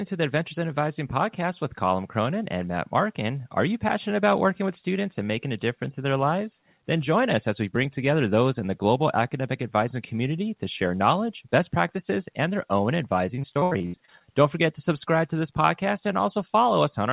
to the Adventures in Advising podcast with Colum Cronin and Matt Markin. Are you passionate about working with students and making a difference in their lives? Then join us as we bring together those in the global academic advising community to share knowledge, best practices, and their own advising stories. Don't forget to subscribe to this podcast and also follow us on